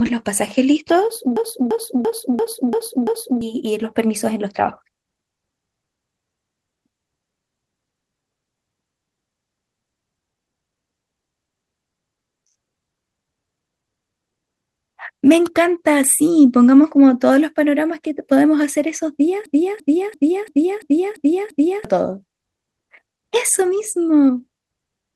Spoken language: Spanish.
los pasajes listos, y, y los permisos en los trabajos. Me encanta, sí, pongamos como todos los panoramas que te- podemos hacer esos días todo. Eso mismo.